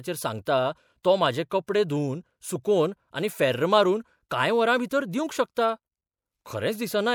सांगता तो म्हाजे कपडे धुवन, सुकोवन आनी फॅर्र मारून कांय वरांभीतर दिवंक शकता. खरेंच दिसना